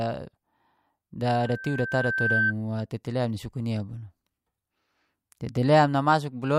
datiu, data todang tete lem ni sukun iwa bolu". Tete lem anamasuk bo